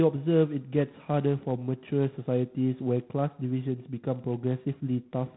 observed it gets harder for mature societies where class divisions become progressively tougher